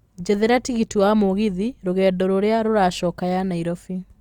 njethera tigiti wa mũgithi rũgendo rũrĩa rũracoka ya nairobi